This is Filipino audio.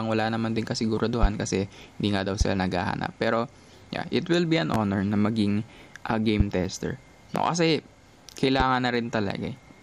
wala naman din kasiguraduhan kasi hindi nga daw sila naghahanap. Pero yeah, it will be an honor na maging uh, game tester. No kasi kailangan na rin talaga eh.